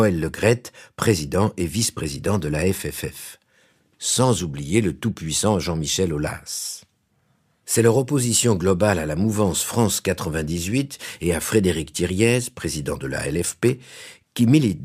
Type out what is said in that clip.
Noël Legrette, président et vice-président de la FFF. Sans oublier le tout-puissant Jean-Michel Aulas. C'est leur opposition globale à la mouvance France 98 et à Frédéric Thiriez, président de la LFP, qui militent